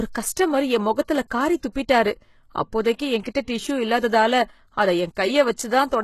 ஒரு கஸ்டமர் என் முகத்துல காறி துப்பிட்டாரு. அப்போதைக்கு என்கிட்ட டிஷ்யூ இல்லாததால அத என் கைய வச்சு தான்